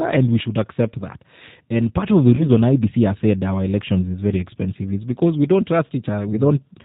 and we should accept that. And part of the reason IEBC has said our elections is very expensive is because we don't trust each other. We don't